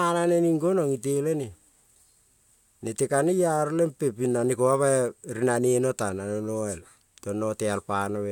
mana ne ning gonong itele ne nete ka nearo lempe ping na ne koma pai rinane mo tang na no noial, to noteal pano-e,